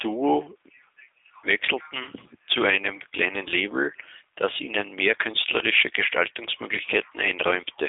Duo wechselten zu einem kleinen Label, das ihnen mehr künstlerische Gestaltungsmöglichkeiten einräumte.